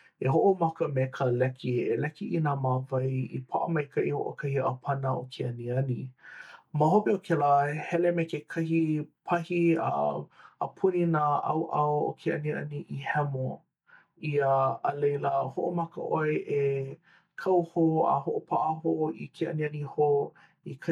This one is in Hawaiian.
e hoʻomaka me ka leki e leki i nā māwae i paʻa maikaʻi hoʻokahi ʻāpana o ke aniani ma hope o kēlā hele me kekahi pahi a puni nā ʻaoʻao o ke aniani i hemo ʻia a laila hoʻomaka ʻoe e kau hou a hoʻopaʻa hou i ke aniani hou i